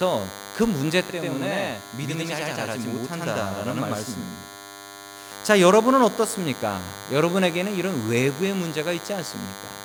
그 문제 때문에 믿음이 잘 자라지 못한다라는 말씀입니다. 자, 여러분은 어떻습니까? 여러분에게는 이런 외부의 문제가 있지 않습니까?